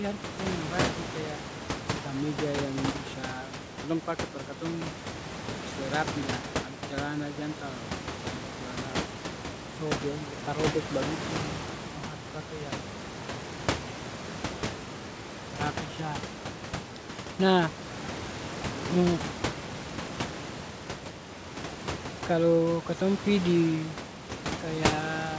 harus pakian yang rapi kaya kameja yang bisa katong pake par katong sesuai rapi lah. Tapi calana jang talalu calana-calana yang sobek tarobek bagitu, katong harus pake yang rapi sa. Nah, kalo katong pi di kaya